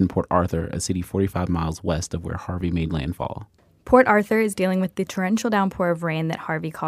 in Port Arthur, a city 45 miles west of where Harvey made landfall. Port Arthur is dealing with the torrential downpour of rain that Harvey caused